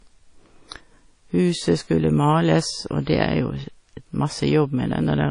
Huset skulle males, og det er jo sj masse jobb med den der derre...